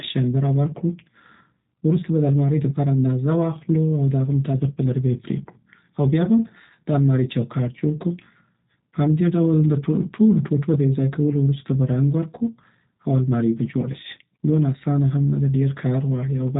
شیان برابر کړو ورسته به د المارۍ د پاره اندازه واخلواو دهغه مطابق به لرګی پری کړو. او بیا به د المارۍ چوکاټ جوړ کړو په همدی ډول دټولو ټوټو دیوځای کولو وروسته به رنګ ورکړو او الماری به جوړه سی دونه آسانه هم نده ډیره کار غواړی او